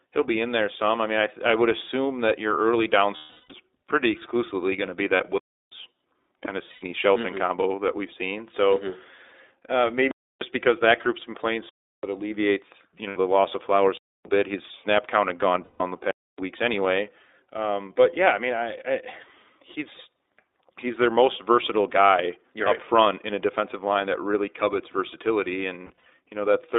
he'll be in there some. I mean, I th- I would assume that your early down is pretty exclusively going to be that Williams Penisini Shelton mm-hmm. combo that we've seen. So mm-hmm. uh, maybe just because that group's been playing so it alleviates you the loss of Flowers bit. His snap count had gone down the past weeks anyway. Um, but yeah, I mean, I, I, he's he's their most versatile guy You're up right. front in a defensive line that really covets versatility and you know that third